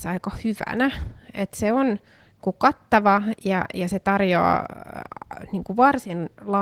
aika hyvänä. Että se on ku kattava ja, ja se tarjoaa äh, niin kuin varsin